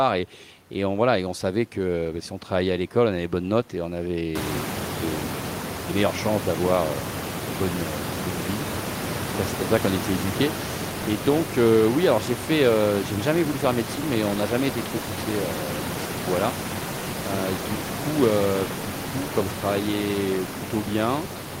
et, et on voilà et on savait que bah, si on travaillait à l'école, on avait bonnes notes et on avait des, des meilleures chances d'avoir euh, une, bonne, euh, une bonne vie. En tout cas, c'est comme ça qu'on était été éduqués. Et donc, euh, oui, alors j'ai fait, j'ai jamais voulu faire médecine, mais on n'a jamais été trop poussé dans cette voie-là. et du coup, du coup, comme je travaillais plutôt bien,